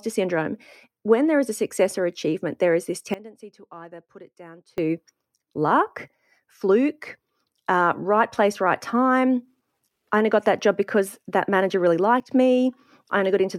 syndrome, when there is a success or achievement, there is this tendency to either put it down to luck, fluke, uh, right place, right time. I only got that job because that manager really liked me. I only got into